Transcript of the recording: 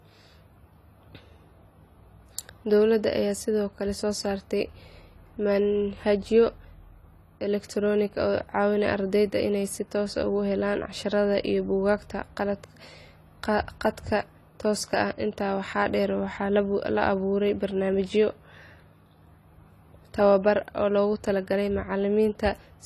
dowlada aya sidiokale sosarte malin xajiyo electronic oo cawinayo ardeyda inay si tos ah ogahelan cashirada iyo bugagta qadka toska ah inta waxa der waxa laa aburey barnamijyo tawabar oo logu talagaley macaliminta